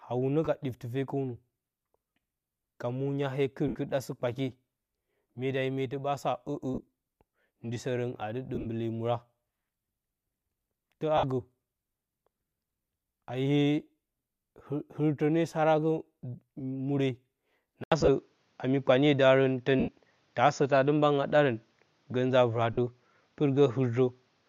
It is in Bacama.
a hwunə ka dɨt tɨpe kəwnə ka mwo nyahee kɨr kɨr ɗasɨ kpakye myee dago meetə ba sa ə'ə ndyisərən a adɨ ɗɨm mbale muura. Tə gə a hye hɨrtə nee saaragə muure, naasə a mi kpanye daarən tər ta asə tadɨ mban a ɗaarəngə nza vɨratə pirgə nirtə,